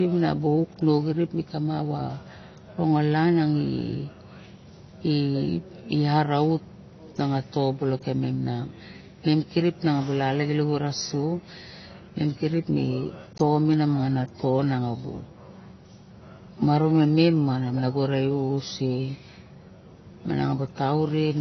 auk i araut ma lelen mato ma nago re tau